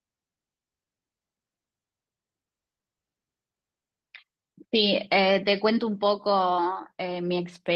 Sí, eh, te cuento un poco eh, mi